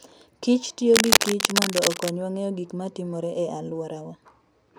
kich tiyo gi kich mondo okonywa ng'eyo gik ma timore e alworawa.